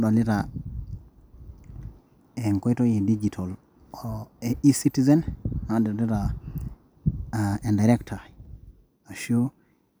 nadolita enkoitoi edijitol o E citizen, nadolita aa ederekita aashu